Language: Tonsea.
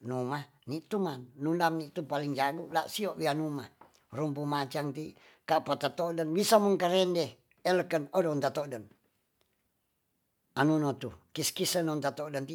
numa nitu ma nundam nitu paling jago la sio wia numa rumpu macang ti kapa tetoden misa mung karende eleken odon tatoden anu no tu kiskise nun tatode n ti